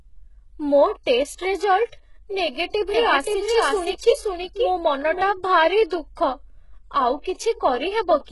ମୋ' test result ନେଗେଟିଭରେ ଆସିଛି ଶୁଣିକି ମୋ' ମନଟା ଭାରି ଦୁଃଖ । ଆଉ କିଛି କରିହେବ